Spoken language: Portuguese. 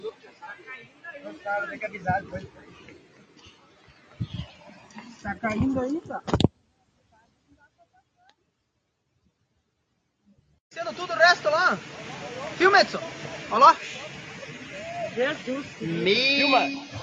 os outros caindo ainda? Não sabe, tem que avisar depois. Tá caindo ainda? tá? Sendo tudo o resto lá. Filma, Edson. Olha lá. Jesus. Meu. Filma.